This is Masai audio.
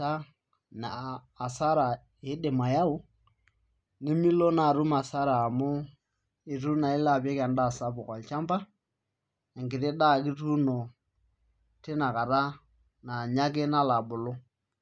naa hasara iidim ayaau nimilo naa atum hasara amu itu naa ilo apik endaa sapuk olchamba enkiti daa ake ituuno tina kata naa inye ake nalo abulu.